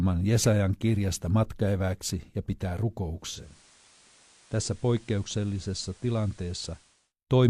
Jesajan kirjasta matkaeväksi ja pitää rukouksen. Tässä poikkeuksellisessa tilanteessa